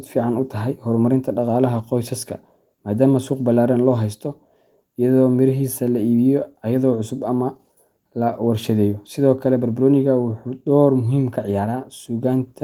fiican u tahay horumarinta dhaqaalaha qoysaska, maadaama suuq ballaaran loo haysto, iyadoo mirihiisa la iibiyo ayadoo cusub ama la warshadeeyo. Sidoo kale, barbaroniga, wuxuu door muhiim ah ka ciyaaraa